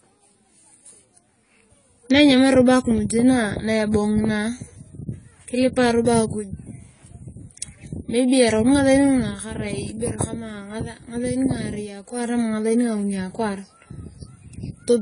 Nenyemere robo auimiy na ebong ngina kilipa robo akiy maybe erauni ngasain nguna karai ibere kama ngasain ngarei akwaar ama ngasain ngauni akwaar